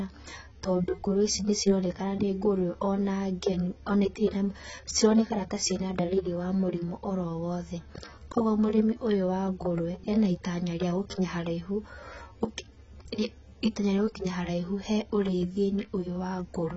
tondũ ngũrwe ici nĩ cironekana nĩ ngũrũ ona ngenu, ona itiri na citironekana cina ndariri wa mũrimũ oro wothe. Koguo mũrĩmi ũyũ wa ngũrwe, ena itanya rĩa gũkinya haraihu, itanya rĩa gũkinya haraihu he ũrĩithianĩ ũyũ wa ngũrwe.